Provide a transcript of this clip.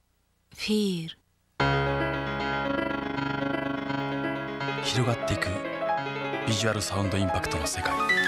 広がっていくビジュアルサウンドインパクトの世界